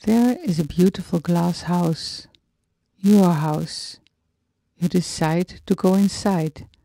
There is a beautiful glass house, your house. You decide to go inside.